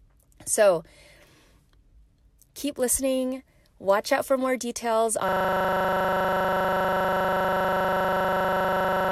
So keep listening. Watch out for more details on